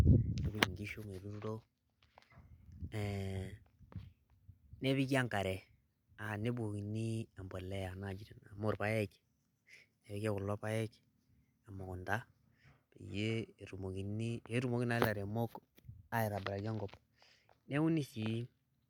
,nepikik enkare, nebukokini empolea amu irpayek nepiki kulo payek emukunta peyie etumoki naa lairemok airemoki enkop, neuni sii